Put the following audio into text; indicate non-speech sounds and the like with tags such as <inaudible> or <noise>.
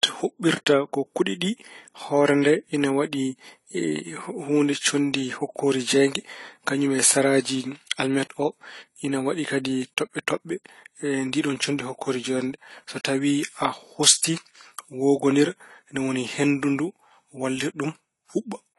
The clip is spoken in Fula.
huɓɓirta ko kuɗi ɗi. Hoore nde ine waɗi <hesitation> huunde, conndi hokkoori jeeynge. Kañum e saraaji almet ina waɗi kadi toɓɓe toɓɓe ndiiɗoon conndi hokkoori jeeynge. So tawi a hosti, woogondira, ni woni henndu ndu wallita ɗum, huɓɓa.